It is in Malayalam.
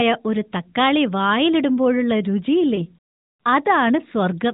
ഒരു തക്കാളി വായിലിടുമ്പോഴുള്ള രുചിയില്ലേ, അതാണ് സ്വർഗം.